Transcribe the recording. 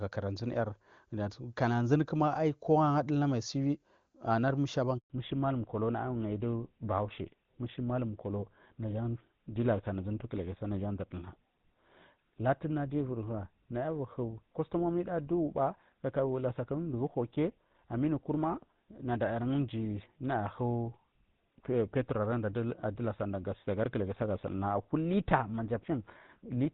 kalazir yar kalazir kukuma aiyi kowagu adulmai anur mishi abban mishi malhim kolo alaya uvuri gaidu mallum bahaushi mallum kolo naja jan dela uwu kilakisa naja jan uvur dulna latuna naya ivirhu customa mida adu lassa kaka uva dugu koki aminu kuma nadan mjiri hu duya ahu petro ade adu lassa ga shili kila kisa gad ulna manaya piya aku liter mamji piyan aku liter